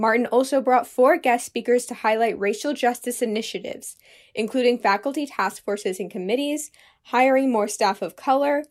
Martin also brought four guest speakers to highlight racial justice initiatives, including faculty task forces and committees, hiring more staff of color,